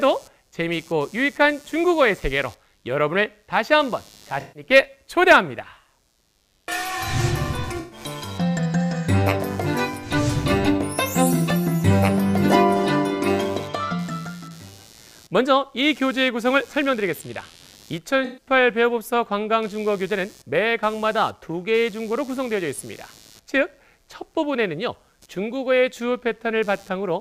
올해도 재미있고 유익한 중국어의 세계로 여러분을 다시 한번 자신 있게 초대합니다. 먼저 이 교재의 구성을 설명드리겠습니다. 2018배우법서 관광중고 교재는 매 강마다 두 개의 중고로 구성되어 있습니다. 즉, 첫 부분에는요. 중국어의 주요 패턴을 바탕으로